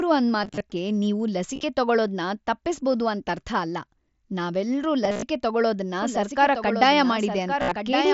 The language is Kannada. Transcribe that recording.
ಅಂದ್ಮಾತ್ರಕ್ಕೆ ನೀವು ಲಸಿಕೆ ತಗೊಳೋದ್ನ ತಪ್ಪಿಸ್ಬೋದು ಅಂತರ್ಥ ಅಲ್ಲ. ನಾವೆಲ್ರೂ ಲಸಿಕೆ ತಗೊಳೋದನ್ನ ಸರ್ಕಾರ ಕಡ್ಡಾಯ ಮಾಡಿದೆ ಅಂತ ಕೇಳಿಲ್ವಾ